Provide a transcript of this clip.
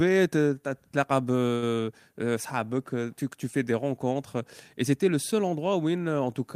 اون سو تتلاقى tu fais des rencontres et c'était le seul endroit où en tout